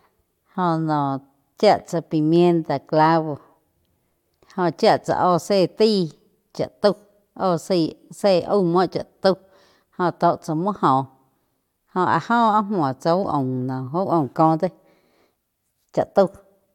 jó noh chía tsá pimienta clavo jo chía tsá óh zé taí chá tau óh zé au múo chá taú joh tó chá múo joh jóh áh óh muo tsá uh aum no úh aum koh dó chá tau